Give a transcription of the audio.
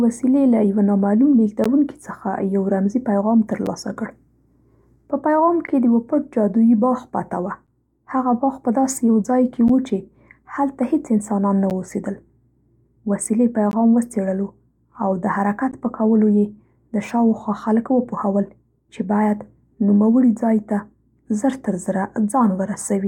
وسیلې له یوه نامعلوم لېږدونکي څخه یو رمزي پیغام تر لاسه کړ. په پیغام کې د یوه پټ جادویي باغ پته وه. هغه باغ په داسې یوه ځای کې و چې هلته هېڅ انسانان نه اوسېدل. وسیلې پیغام وڅېړلو او د حرکت په کولو یې د شاوخوا خلک وپوهول چې باید نوموړي ځای ته زر تر زر ه ځان ورسوي.